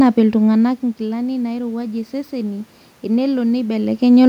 iltunganak nkilanik nairowuaje seseni enelo nibelekenya